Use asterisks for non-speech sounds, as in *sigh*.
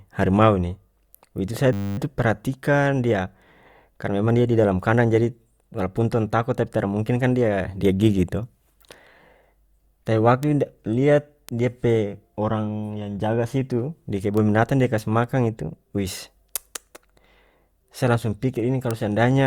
harimau ini itu saya tu perhatikan dia kan dia memang didalam kandang jadi walaupun tong tako tapi tara mungkin kan dia-dia gigi to *unintelligible* waktu *hesitation* liat dia pe orang yang jaga situ di kebun binatang dia kas makan itu wish *noise* saya langsung pikir ini kalu seandainya